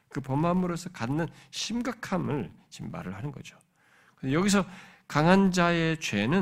그 범함으로서 갖는 심각함을 지금 말을 하는 거죠. 여기서 강한 자의 죄는